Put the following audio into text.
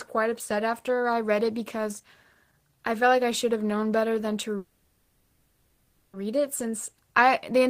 quite upset after I read it because I felt like I should have known better than to read it since I the